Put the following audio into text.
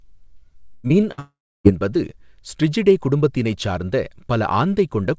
மீன் என்பது ஸ்ட்ரிஜிடே குடும்பத்தினைச் சார்ந்த பலஆந்தை கொண்ட